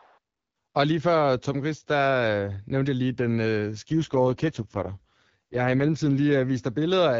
Og lige før Tom Christ, der øh, nævnte jeg lige den øh, skiveskåret ketchup for dig. Jeg har i mellemtiden lige øh, vist dig billeder af